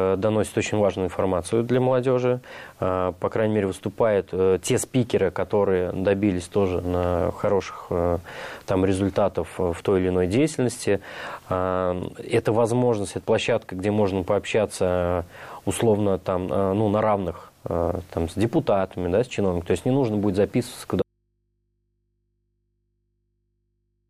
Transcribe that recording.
э, доносит очень важную информацию для молодежи. А, по крайней мере, выступают э, те спикеры, которые добились тоже на хороших там, результатов в той или иной деятельности. А, это возможность, это площадка, где можно пообщаться условно там, ну, на равных Э, там, с депутатами, да, с чиновниками. То есть не нужно будет записываться куда-то даже,